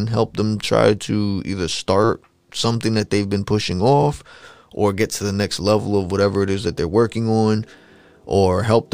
help them try to either start something that they've been pushing off or get to the next level of whatever it is that they're working on or help